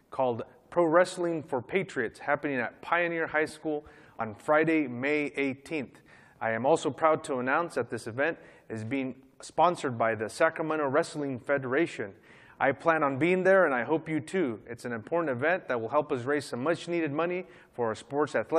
called Pro Wrestling for Patriots, happening at Pioneer High School on Friday, May 18th. I am also proud to announce that this event is being sponsored by the Sacramento Wrestling Federation. I plan on being there and I hope you too. It's an important event that will help us raise some much needed money for our sports